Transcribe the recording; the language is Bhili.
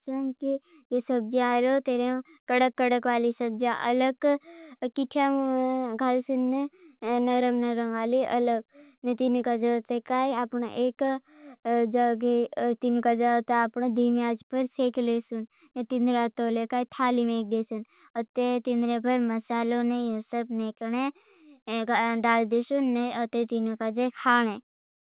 हैं। कि सब्जा आईरो तेरे में कड़क कड़क वाली सब्जा अलग। किठ्या में घाल सुनने नरम नरम वाली अलग। और तीनु का ज़्योंते काई। आपने एक तीनु का ज़्योंते आपने धीम्याज पर सेख ले सुन। आपने तीनु का ज़्योंते काई थाली में गे सुन।